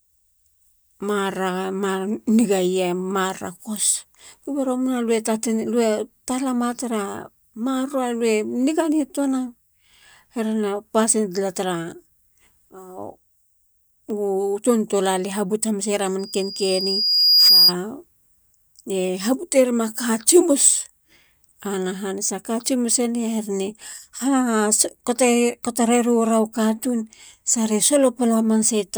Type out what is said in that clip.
maroro ema niga yi, a maroro a kos. Kubi romana alue tatala ma tara maroro alue, maroro eniganituana, herena u pasin tala tara u toun tolala e habut hamanaseyer a manken keni, sa e habuteruma ka tsimus ahana han, sa ka tsimus eni e herene hakato rerora ukatun, sa re solopala hamanasa.